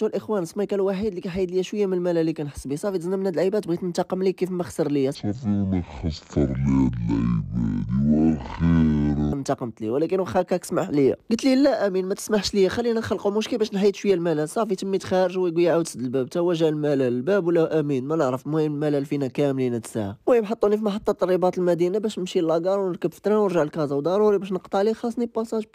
الاخوان سمايكا الوحيد اللي كيحيد ليا شويه من الملل اللي كنحس به صافي دزنا من هاد العيبات بغيت ننتقم ليه كيف ما خسر ليا صافي وانا خسر لي هاد اللعيبه هادي واخيرا انتقمت ليه ولكن واخا كاك سمح ليا قلت ليه لا امين ما تسمحش ليا خلينا نخلقوا مشكل باش نحيد شويه الملل صافي تميت خارج ويقول عاود سد الباب تا هو جا الملل ملل الباب ولا امين ما نعرف المهم ملل فينا كاملين هاد المهم حطوني في محطه الرباط المدينه باش نمشي لاكار ونركب في تران ونرجع لكازا وضروري باش نقطع لي خاصني باساج